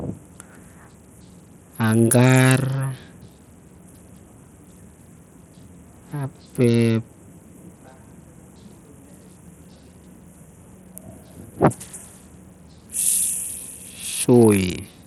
ep sh soi.